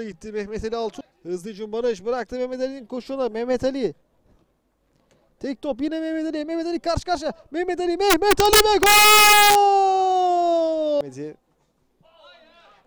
gitti. Mehmet Ali Altun. Hızlı cumbarış bıraktı Mehmet Ali'nin koşuna. Mehmet Ali. Tek top yine Mehmet Ali. Mehmet Ali karşı karşıya. Mehmet Ali, Mehmet Ali ve gol!